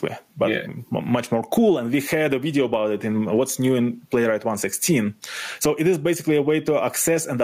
but yeah. much more cool. And we had a video about it in what's new in Playwright 116. So it is basically a way to access and